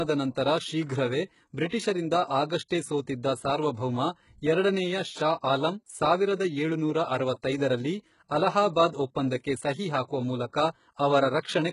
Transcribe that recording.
ನಂತರ ಶೀಘ್ರವೇ, ಬ್ರಿಟಿಷರಿಂದ ಆಗಷ್ಟೇ ಸೋತಿದ್ದ ಸಾರ್ವಭೌಮ ಎರಡನೇಯ ಷಾ ಆಲಂ ಸಾವಿರದ ಏಳುನೂರ ಅರವತ್ತೈದರಲ್ಲಿ, ಅಲಹಾಬಾದ್ ಒಪ್ಪಂದಕ್ಕೆ ಸಹಿ ಹಾಕುವ ಮೂಲಕ ಅವರ ರಕ್ಷಣೆ